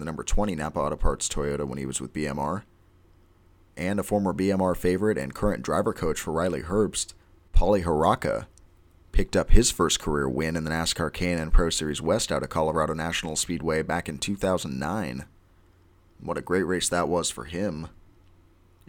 the number 20 Napa Auto Parts Toyota when he was with BMR. And a former BMR favorite and current driver coach for Riley Herbst Paulie Harraka picked up his first career win in the NASCAR K&N Pro Series West out of Colorado National Speedway back in 2009. What a great race that was for him.